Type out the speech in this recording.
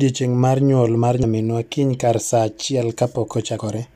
odiechieng' mar nyuol mar nyaminwa kiny kar saa achiel kapok ochakore